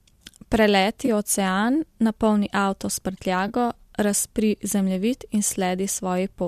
Preleti ocean, napolni avto s prtljago, razpri zemljevid in sledi svoji